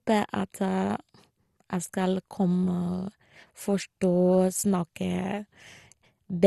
håper at jeg skal komme forstå, snakke